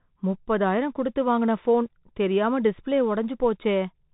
முப்பதாயிரம் கொடுத்து வாங்குன ஃபோன் , தெரியாம டிஸ்ப்ளே ஒடஞ்சு போச்சே